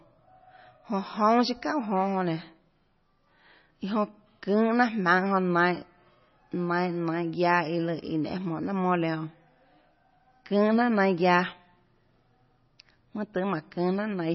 liaà